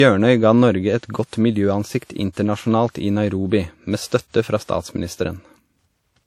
Bjørnøy ga Norge et godt miljøansikt internasjonalt i Nairobi , med støtte fra statsministeren.